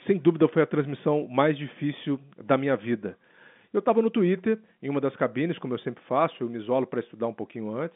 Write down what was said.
Sem dúvida foi a transmissão mais difícil da minha vida. Eu estava no Twitter, em uma das cabines, como eu sempre faço, eu me isolo para estudar um pouquinho antes,